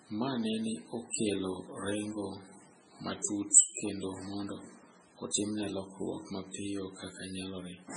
"Ma nene okelo rengo matut kendo mondo otimne lokruok mapiyo kaka nyalore."